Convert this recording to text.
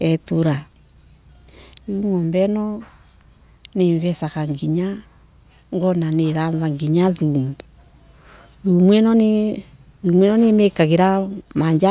itura riu ngombe ino nivesaga nginya thumu, thumu ni makeraga